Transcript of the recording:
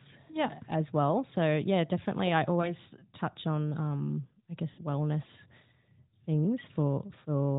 Yeah, as well. So yeah, definitely, I always touch on um, I guess wellness things for for